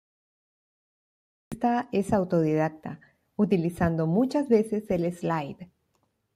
guitarrista es autodidacta, utilizando muchas veces el slide.